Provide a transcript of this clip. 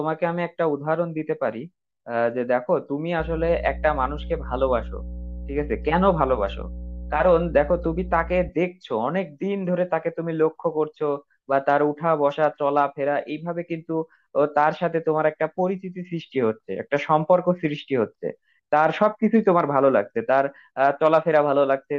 তোমাকে আমি একটা উদাহরণ দিতে পারি আহ যে দেখো তুমি আসলে একটা মানুষকে ভালোবাসো ঠিক আছে কেন ভালোবাসো কারণ দেখো তুমি তাকে দেখছো অনেক দিন ধরে তাকে তুমি লক্ষ্য করছো বা তার উঠা বসা চলাফেরা এইভাবে কিন্তু ও, তার সাথে তোমার একটা পরিচিতি সৃষ্টি হচ্ছে একটা সম্পর্ক সৃষ্টি হচ্ছে তার সবকিছুই তোমার ভালো লাগছে তার আহ, চলাফেরা ভালো লাগছে